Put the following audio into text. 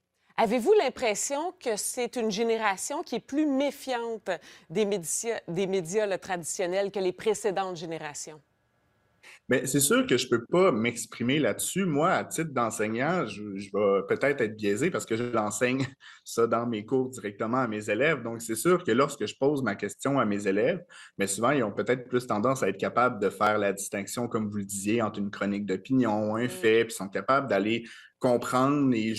Avez-vous l'impression que c'est une génération qui est plus méfiante des médias, des médias traditionnels que les précédentes générations? Mais c'est sûr que je ne peux pas m'exprimer là-dessus. Moi, à titre d'enseignant, je, vais peut-être être biaisé parce que je l'enseigne ça dans mes cours directement à mes élèves. Donc, c'est sûr que lorsque je pose ma question à mes élèves, mais souvent, ils ont peut-être plus tendance à être capables de faire la distinction, comme vous le disiez, entre une chronique d'opinion, un mm. fait, puis sont capables d'aller comprendre et